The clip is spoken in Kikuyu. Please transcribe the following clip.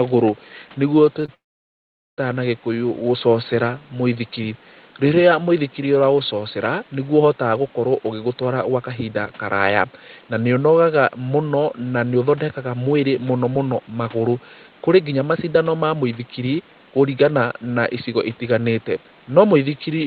magũrũ nĩguo tũĩtaga na gĩkũyũ gũcocera mũithikiri. Rĩrĩa mũithikiri ũraũcocera, nĩguo ũhotaga gũkorwo ũgĩgũtwara gwa kahinda karaya. Na nĩ ũnogaga mũno na nĩ ũthondekaga mwĩrĩ mũno mũno magũrũ. Kũrĩ nginya macindano ma mũithikiri kũringana na icigo itiganĩte. No mũithikiri